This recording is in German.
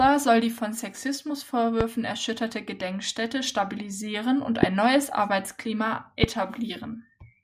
soll die von Sexismus-Vorwürfen erschütterte Gedenkstätte stabilisieren und ein neues Arbeitsklima etablieren.